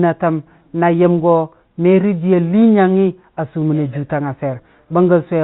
məna təm a yəm go me rə jiiya lii nyangngi a suuməna juutang a swiyer, bənggən sʊwe